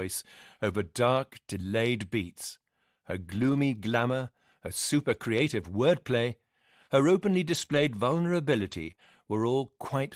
voice over dark, delayed beats. Her gloomy glamour, her super creative wordplay, her openly displayed vulnerability were all quite